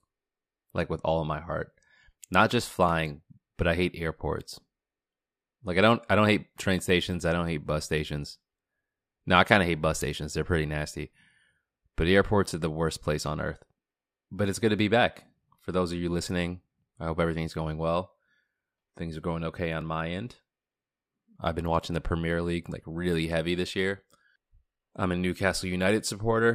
like with all of my heart. Not just flying, but I hate airports. Like I don't I don't hate train stations, I don't hate bus stations. No, I kind of hate bus stations. They're pretty nasty. But airports are the worst place on earth. But it's good to be back. For those of you listening, I hope everything's going well. Things are going okay on my end. I've been watching the Premier League like really heavy this year. I'm a Newcastle United supporter,